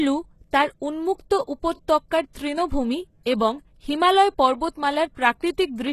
তার উন্মুক্ত উপত্যকার তৃণভূমি এবং হিমালয় পর্বতমালার প্রাকৃতিক